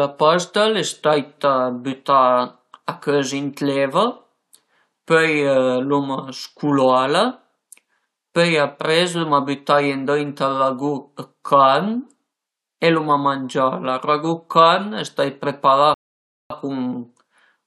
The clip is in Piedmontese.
La pasta al e staita bütà a cözi ënt l'eva, pöi l'uma sculala, pöi apres l'uma bütaie ëndrinta ël ragù dë carn e l'uma mangiala. Ël ragù dë carn al e stait prëparà cun